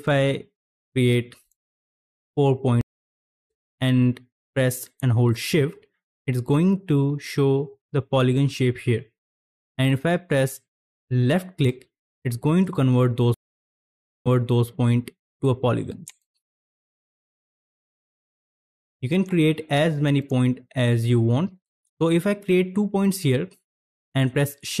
if i create four points and press and hold shift it's going to show the polygon shape here and if i press left click, it's going to convert those point to a polygon. You can create as many point as you want. So if I create two points here and press